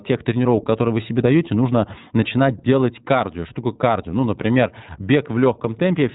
э, тех тренировок, которые вы себе даете, нужно начинать делать кардио. Что такое кардио? Ну, например, бег в легком темпе в